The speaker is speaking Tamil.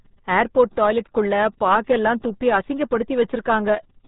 ஏர்போர்ட் டாய்லெட் குள்ள பாக்கு எல்லாம் துப்பி அசிங்கப்படுத்தி வச்சிருக்காங்க